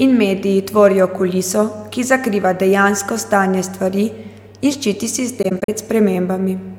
in mediji tvorijo kuliso, ki zakriva dejansko stanje stvari in ščiti sistem pred spremembami.